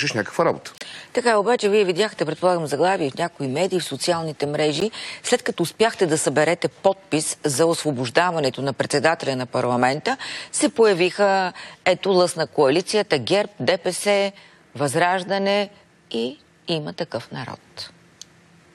някаква работа. Така, е, обаче вие видяхте, предполагам, заглавие в някои медии, в социалните мрежи, след като успяхте да съберете подпис за освобождаването на председателя на парламента, се появиха ето лъсна коалицията ГЕРБ, ДПС, Възраждане и има такъв народ.